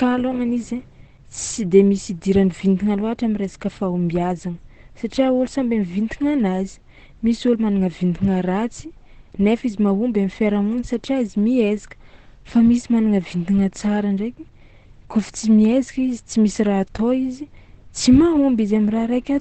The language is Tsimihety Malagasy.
alôgnany izy ai tsy de misy idiran'ny vintagna loatra am'resaka fahomboazagna satia ôlo samby am'vintagnanazy, misy ôlo managna vintagna ratsy nefa izy mahomby am'fiarahamony satria izy miezaka fa misy managna vintagna tsara ndraiky kaofa tsy miezaka izy tsy misy raha atao izy, tsy mahomby izy am'raha raiky